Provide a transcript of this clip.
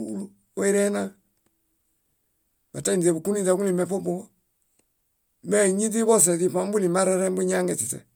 úlu órenaa mata ínźe bukuninźeġulime ṗobuġo. Me áñi źiḃose źiṗambulim marereŋ buñaŋe śiśe.